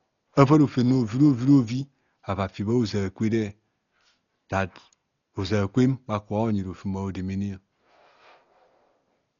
ava rofem rovi rovi rovi rovi ava fibha hoza kwere dat oza kwen maka onyi rofem odemene